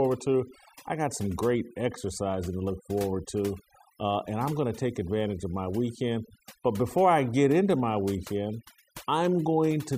forward to. I got some great exercising to look forward to. Uh, and I'm going to take advantage of my weekend. But before I get into my weekend, I'm going to